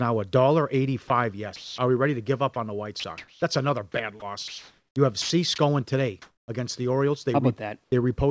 now a dollar eighty-five. Yes, are we ready to give up on the White Sox? That's another bad loss. You have Cease going today against the Orioles. They How about re- that? They reposted